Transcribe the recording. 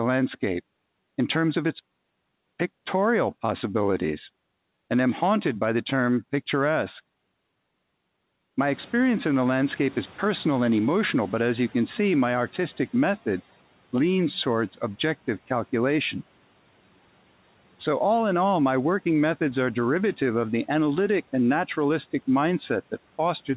landscape in terms of its pictorial possibilities and am haunted by the term picturesque. My experience in the landscape is personal and emotional, but as you can see, my artistic method leans towards objective calculation. So, all in all, my working methods are derivative of the analytic and naturalistic mindset that fostered